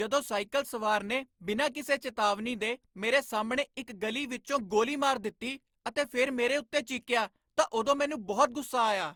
ਜਦੋਂ ਸਾਈਕਲ ਸਵਾਰ ਨੇ ਬਿਨਾਂ ਕਿਸੇ ਚੇਤਾਵਨੀ ਦੇ ਮੇਰੇ ਸਾਹਮਣੇ ਇੱਕ ਗਲੀ ਵਿੱਚੋਂ ਗੋਲੀ ਮਾਰ ਦਿੱਤੀ ਅਤੇ ਫਿਰ ਮੇਰੇ ਉੱਤੇ ਚੀਕਿਆ ਤਾਂ ਉਦੋਂ ਮੈਨੂੰ ਬਹੁਤ ਗੁੱਸਾ ਆਇਆ।